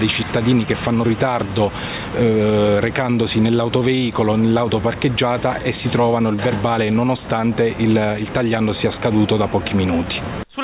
dei cittadini che fanno ritardo eh, recandosi nell'autoveicolo, nell'auto parcheggiata e si trovano il verbale nonostante il, il tagliando sia scaduto da pochi minuti. Sulla